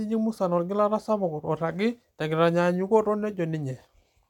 ajijik musan orgilata sapuk oiragi, tenkitanyanyukoto,'' nejo ninye.